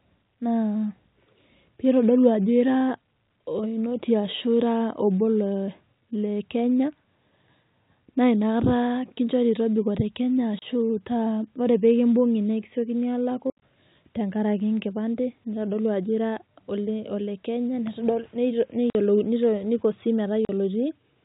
naa peitodolu ajo ira oinoti arashu ira obo le Kenya naa inakata kinchori tobiko te Kenya ashu taa ore piikimbung'i nikisiokini aalaku tengaraki enkipande naitodolu ajo iro olekenya, neitodolu nayiolouni metayoloti